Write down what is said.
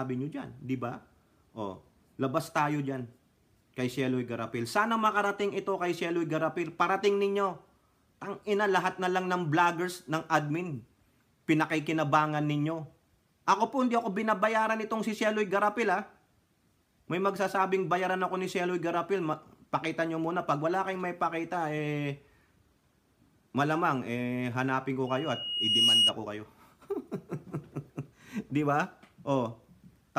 nyo dyan, di ba? O, labas tayo dyan kay Sheloy Garapil. Sana makarating ito kay Sheloy Garapil. Parating ninyo. Tang ina, lahat na lang ng vloggers, ng admin. Pinakikinabangan ninyo. Ako po, hindi ako binabayaran itong si Sheloy Garapil, ha? Ah. May magsasabing bayaran ako ni Sheloy Garapil. Ma- pakita nyo muna. Pag wala kayong may pakita, eh, malamang, eh, hanapin ko kayo at idemanda ko kayo. Di ba? Oh.